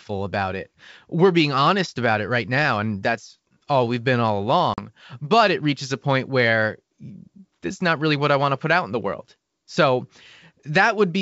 about it. We're being honest about it right now, and that's all we've been all along. But it reaches a point where this is not really what I want to put out in the world. So that would